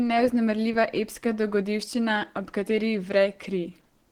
ne vznemirljiva epska dogodivščina, ob kateri vre kri.